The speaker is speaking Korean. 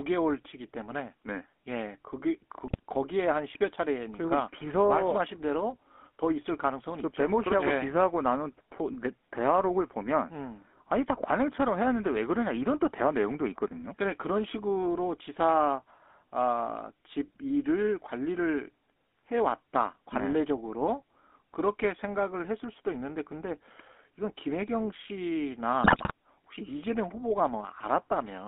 9개월치기 때문에 네. 예, 그게 그 거기에 한십여 차례니까 비서 말씀하신 대로 더 있을 가능성은 그 있죠. 배모 씨하고 그렇지. 비서하고 나눈 대화록을 보면 음. 아니 다 관행처럼 해야 하는데 왜 그러냐 이런 또 대화 내용도 있거든요. 그래 그런 식으로 지사 아, 집 일을 관리를 해왔다 네. 관례적으로 네. 그렇게 생각을 했을 수도 있는데 근데 이건 김혜경 씨나 혹시 이재명 후보가 뭐 알았다면.